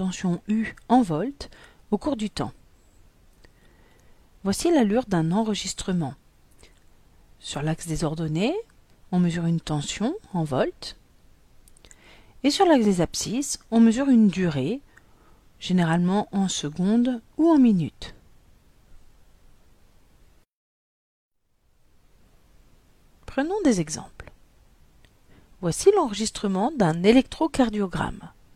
tension U en volts au cours du temps. Voici l'allure d'un enregistrement. Sur l'axe des ordonnées, on mesure une tension en volts. Et sur l'axe des abscisses, on mesure une durée, généralement en secondes ou en minutes. Prenons des exemples. Voici l'enregistrement d'un électrocardiogramme.